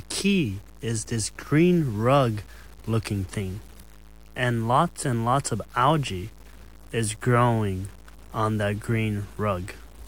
key is this green rug looking thing. And lots and lots of algae is growing on that green rug.